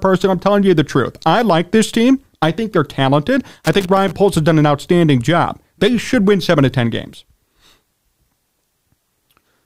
person. I'm telling you the truth. I like this team. I think they're talented. I think Ryan Poles has done an outstanding job. They should win seven to 10 games.